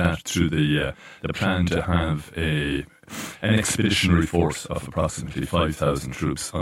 that through the uh, the plan to have a an expeditionary force of approximately 5,000 troops on